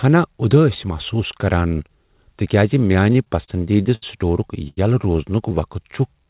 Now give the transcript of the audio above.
ہناہ اُداس محسوس کران تکیازِ میانِہ پسندیدٕ سٹورک یلہٕ روزنک وقت چھ